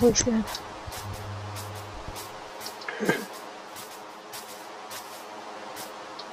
we should.